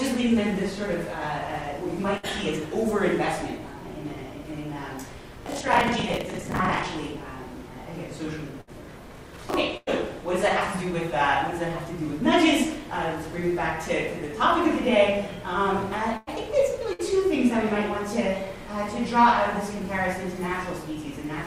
is leading them to sort of uh, uh we might see as overinvestment uh, in, a, in a, um, a, strategy that, that's not actually um, again, socially Okay, so what does that have to do with that? Uh, what does that have to do with nudges? Uh, let's bring it back to, to the topic of the day. Um, I think there's really two things that we might want to uh, to draw out of this comparison to natural species and natural